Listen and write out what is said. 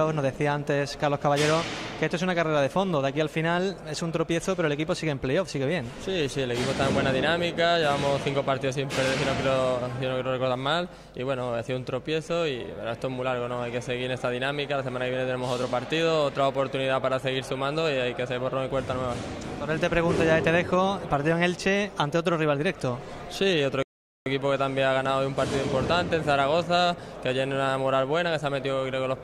nos decía antes Carlos Caballero, que esto es una carrera de fondo. De aquí al final es un tropiezo, pero el equipo sigue en playoff, sigue bien. Sí, sí, el equipo está en buena dinámica. Llevamos cinco partidos sin perder, si no quiero, recordar mal. Y bueno, ha sido un tropiezo y esto es muy largo, ¿no? Hay que seguir en esta dinámica. La semana que viene tenemos otro partido, otra oportunidad para seguir sumando y hay que hacer borrón y cuenta nueva. Por él te pregunto ya y te dejo, partido en Elche ante otro rival directo. Sí, otro equipo que también ha ganado un partido importante en Zaragoza, que tiene una moral buena, que se ha metido creo que los